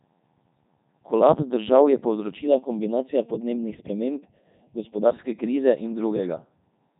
Kolaps držav je povzročila kombinacija podnebnih sprememb, gospodarske krize in drugega.